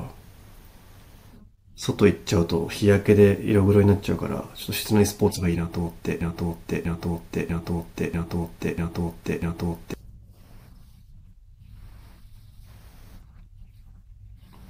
外行っちゃうと日焼けで色黒になっちゃうからちょっと室内スポーツがいいなと思って